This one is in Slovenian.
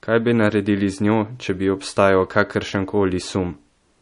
Kaj bi naredili z njo, če bi obstajal kakršenkoli sum?